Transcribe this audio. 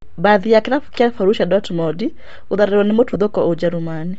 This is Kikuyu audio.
Mbathi ya kĩrabu kĩa B.Dortmund gũtharĩrwo nĩ mũtuthũko ũjerũmani